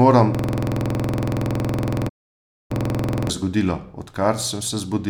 moram je zgodilo, odkar sem se zbudila.